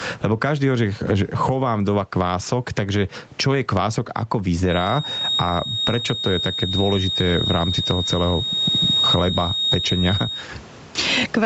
Lebo každý ho, že, že chovám dova kvások, takže čo je kvások, ako vyzerá a prečo to je také dôležité v rámci toho celého chleba, pečenia?